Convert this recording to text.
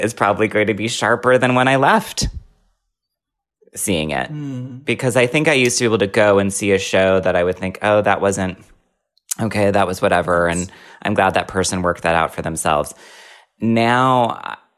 is probably going to be sharper than when I left seeing it mm. because I think I used to be able to go and see a show that I would think, oh, that wasn't okay, that was whatever. And I'm glad that person worked that out for themselves. Now,